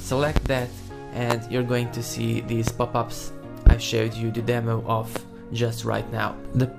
Select that and you're going to see these pop-ups. I showed you the demo of just right now. The